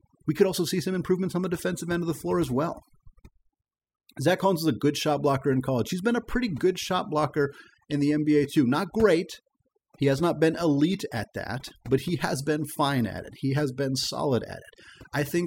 we could also see some improvements on the defensive end of the floor as well. Zach Collins is a good shot blocker in college. He's been a pretty good shot blocker in the NBA too. Not great. He has not been elite at that, but he has been fine at it. He has been solid at it. I think